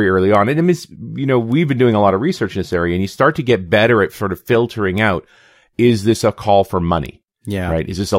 early on, and it means you know we've been doing a lot of research in this area, and you start to get better at sort of filtering out: is this a call for money? Yeah. Right? Is this a